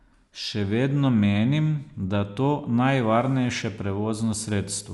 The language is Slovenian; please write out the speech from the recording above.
Še vedno menim, da to najvarnejše prevozno sredstvo.